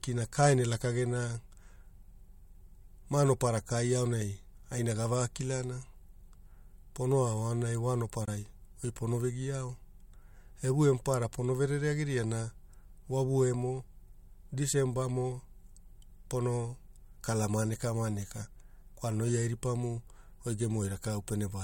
aikina ka ene laka gena manoparaka aonai, gavakila ana pono ao aonai wa voanoparai oi pono vegia ao, evue maparara pono verere agira na vovue mo Disemba mo, pono kala maneka maneka koalana oi airipamu goi gemuai rakau pene wala,